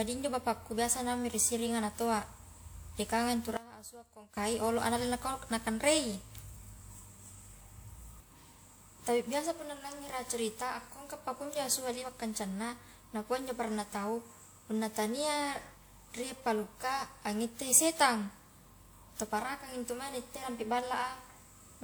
injo bapakku biasa naungmi ri siringa natoa jekangangi ntu raha asua akongkai olo a na alle nako nakanre i, tapi biasa punna langerea carita akongka pakunjo asua liba kencangna nakua njo padanna tau punna tania rie palukka angitte setan atau parakang intu mae naitte rampi balla a nu